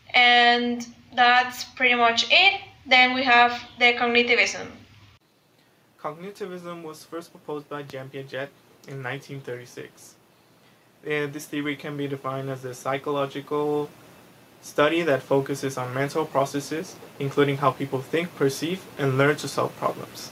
And that's pretty much it. Then we have the cognitivism. Cognitivism was first proposed by Jean Piaget in 1936. And this theory can be defined as the psychological study that focuses on mental processes, including how people think, perceive, and learn to solve problems.